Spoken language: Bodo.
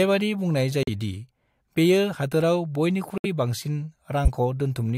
बेबादि बुंनाय जायोदि बेयो हादोराव बयनिख्रुइ बांसिन रांख' दोन्थुमनि